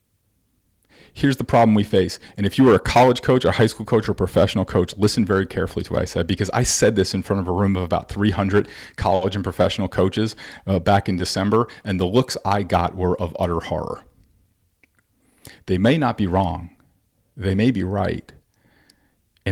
here's the problem we face. And if you were a college coach, or high school coach, or professional coach, listen very carefully to what I said because I said this in front of a room of about 300 college and professional coaches uh, back in December, and the looks I got were of utter horror. They may not be wrong, they may be right,